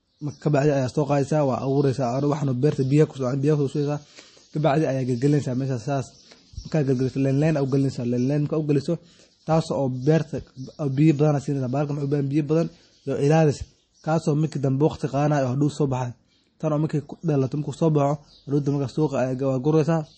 wigya waad so qadesa waad so qadesa oo waad aburesa waxano beerta biya kusocdan ,kabacdi ayad galgalinesa line line ayaad u galinesa ,markad u galiso waxad sinesa biyo bahalka wuxu bahan yahay biyo badan iyo ilalis kaso waqti badan gadanayo oo hadow so bahayo tano markey kudalato, hadow danbe waad guresa